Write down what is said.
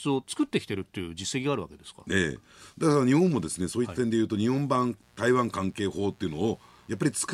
を作ってきてるっていう実績があるわけですか、ね、えだから日本もですねそういった点でいうと、日本版台湾関係法っていうのを、やっぱり作